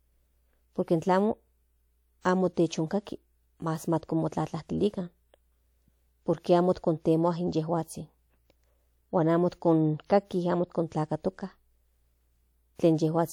por que inklamo amo techonkaki mas momatlajtilikan por que kintemua in yejuazhin huan amo konkaki amo kontakatoka ken yejuazhin